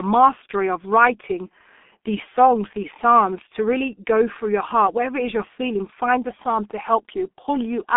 and mastery of writing these songs, these psalms, to really go through your heart, wherever it is you're feeling, find a psalm to help you, pull you